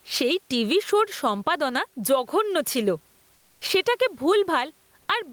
সেই টিভি শোর সম্পাদনা জঘন্য ছিল। সেটাকে ভুলভাল আর